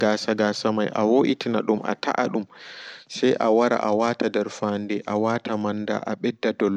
gasa gasa mai awoitinadum ataa dum